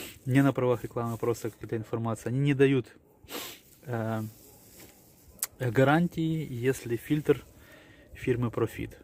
Не на правах рекламы, а просто какая-то информация. Они не дают э, гарантии, если фильтр фирмы «Профит».